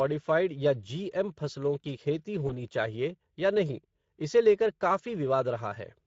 Modified या GM फ़सलों की खेती होनी चाहिए, या नहीं, इसे लेकर काफ़ी विवाद रहा है.